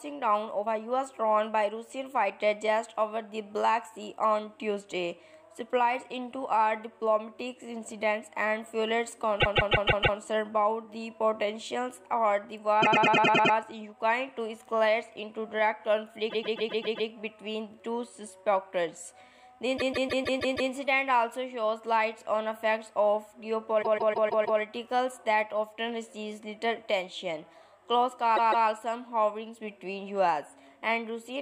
down of a US drone by Russian fighter just over the Black Sea on Tuesday supplies into our diplomatic incidents and fuels concern about the potentials for the wars in Ukraine to escalate into direct conflict between two spectres. The incident also shows lights on effects of geopolitics that often receives little attention close calls hoverings between US and Russian